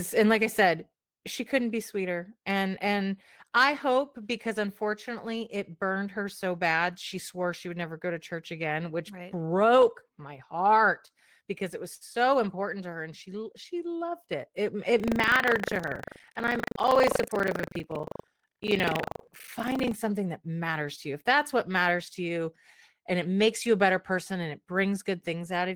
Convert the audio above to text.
and like I said, she couldn't be sweeter and and i hope because unfortunately it burned her so bad she swore she would never go to church again which right. broke my heart because it was so important to her and she she loved it it it mattered to her and i'm always supportive of people you know finding something that matters to you if that's what matters to you and it makes you a better person and it brings good things out of